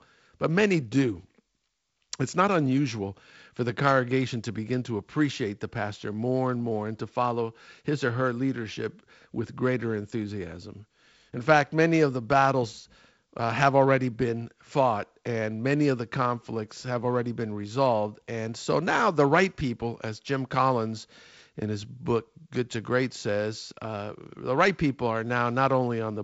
but many do. It's not unusual for the congregation to begin to appreciate the pastor more and more and to follow his or her leadership with greater enthusiasm. In fact, many of the battles uh, have already been fought and many of the conflicts have already been resolved. And so now the right people, as Jim Collins in his book Good to Great says, uh, the right people are now not only on the